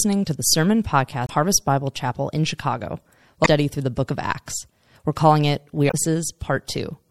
listening to the Sermon Podcast Harvest Bible Chapel in Chicago. study through the book of Acts. We're calling it We Witnesses, Part 2.